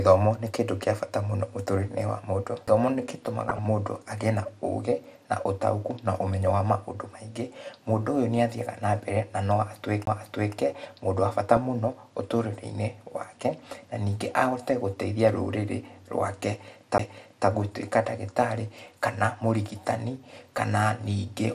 Gĩthomo nĩ kĩndũ gĩa bata mũno ũtũro-inĩ wa mũndũ. Gĩthomo nĩ gĩtũmaga mũndũ agĩe na ũgĩ na ũtaũkũ na ũmenyo wa maũndũ maingĩ, mũndũ ũyũ nĩ athiaga na mbere na no atuĩke mũndũ wa bata mũno ũtũrĩre-inĩ wake, na ningĩ ahote gũteithia rũrĩrĩ rwake ta gũtuĩka ndagĩtarĩ kana mũrĩgĩtani kana ona ningĩ